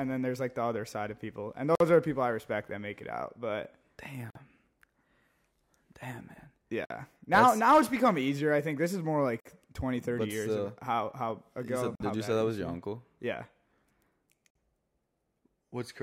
and then there's like the other side of people, and those are people I respect that make it out. But damn, damn man, yeah. Now that's, now it's become easier. I think this is more like 20, 30 years the, how how ago. You said, did how you say that was your uncle? Yeah. What's